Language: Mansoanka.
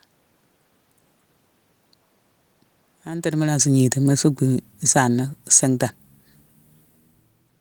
Antre mu la sa gniti, mu suckbu isaana sintane.mu